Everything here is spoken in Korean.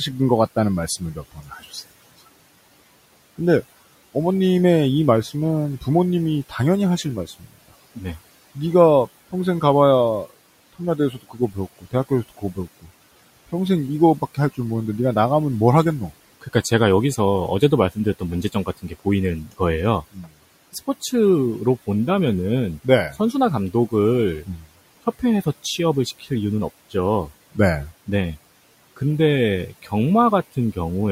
탓인 것 같다는 말씀을 몇 번을 하셨어요. 그래서. 근데 어머님의 이 말씀은 부모님이 당연히 하실 말씀입니다. 네. 네가 평생 가봐야 탐라대에서도 그거 배웠고 대학교에서도 그거 배웠고 평생 이거밖에 할 줄 모르는데 네가 나가면 뭘 하겠노? 그러니까 제가 여기서 어제도 말씀드렸던 문제점 같은 게 보이는 거예요. 음. 스포츠로 본다면은 네. 선수나 감독을 음. 협회에서 취업을 시킬 이유는 없죠. 네. 네. 근데 경마 같은